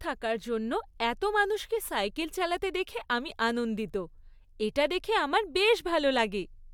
থাকার জন্য এত মানুষকে সাইকেল চালাতে দেখে আমি আনন্দিত। এটা দেখে আমার বেশ ভালো লাগে।